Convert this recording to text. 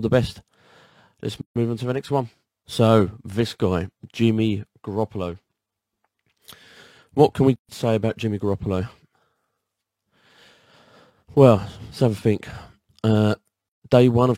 the best. Let's move on to the next one. So this guy, Jimmy Garoppolo. What can we say about Jimmy Garoppolo? Well, let's have a think. Uh, day one of